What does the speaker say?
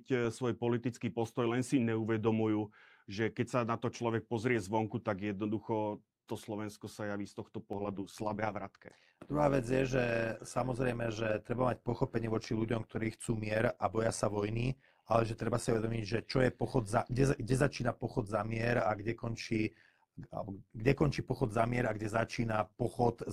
svoj politický postoj, len si neuvedomujú, že keď sa na to človek pozrie zvonku, tak jednoducho to Slovensko sa javí z tohto pohľadu slabé a vratké. Druhá vec je, že samozrejme, že treba mať pochopenie voči ľuďom, ktorí chcú mier a boja sa vojny, ale že treba sa uvedomiť, že čo je pochod za, kde, kde začína pochod za mier a kde končí alebo kde končí pochod za mier a kde začína pochod